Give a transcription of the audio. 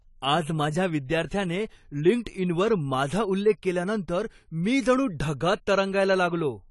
आज माझ्या एका विद्यार्थ्याने लिंक्डइनवर माझा उल्लेख केल्यानंतर मी जणू ढगात तरंगायला लागलो.